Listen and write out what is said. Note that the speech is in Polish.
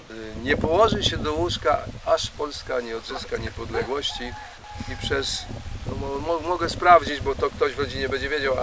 y, nie położy się do łóżka, aż Polska nie odzyska niepodległości i przez, no, mo mogę sprawdzić, bo to ktoś w rodzinie będzie wiedział,